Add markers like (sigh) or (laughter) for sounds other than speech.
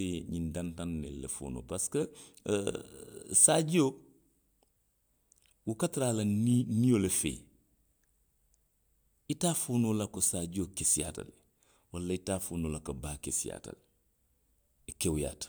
sii ňiŋ dantaŋ nu le fo noo parisiko oooo (hesitation) saajio, wo ka tara a la nii, nio le fee. Ite a fo noo la ko saajio keseyaata le, walla ite a fo noo la ko baa keseyaata le, i kewuyaata.